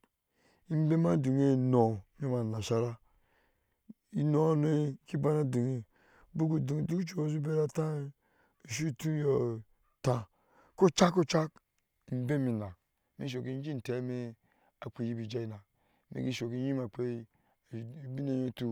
adɔɔŋe ɛno iyoma nasara enohahnu ke bana adɔɔŋe, buko dɔɔn duko chuyɔɔ sy bera tah otah ko chakko chake bema nak isuki jen temi akpe yepejah nak me gai suki nima akpe ubinyɔɔ su tuk